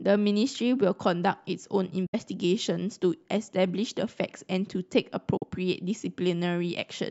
the ministry will conduct its own investigations to establish the facts and to take appropriate disciplinary action